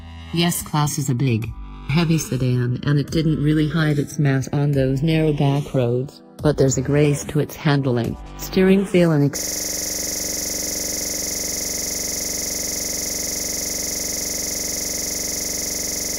The S-Class is a big, heavy sedan and it didn't really hide its mass on those narrow back roads, but there's a grace to its handling, steering feel and leave